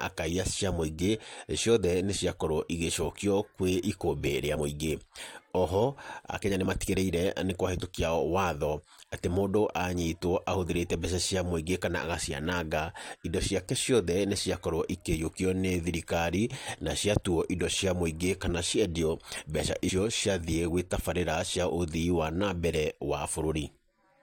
akaiya cia mũingĩ, ciothe nĩ ciakorwo igĩcokio kwĩ ikũmbĩ rĩa mũingĩ. Oho, Akenya nĩ matigĩrĩire nĩ kwehetũkia watho, atĩ mũndũ anyitwo ahũthĩrĩte mbeca cia mũingĩ kana agaciananga, indo ciake ciothe nĩ ciakorwo ikĩiyũkio nĩ thirikari, na ciatuo indo cia mũingĩ, kana ciendio. Mbeca icio ciathiĩ gwĩ tabarĩra cia ũthii wa na mbere wa bũrũri.